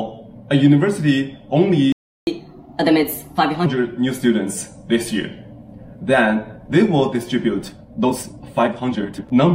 a university only admits 500 new students this year. Then they will distribute those 500